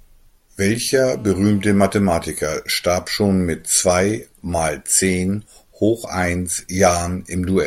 Welcher berühmte Mathematiker starb schon mit zwei mal zehn hoch eins Jahren im Duell?